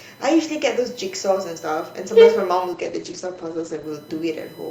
I usually get those jigsaws and stuff and sometimes my mum will get the jigsaw puzzles and we'll do it at home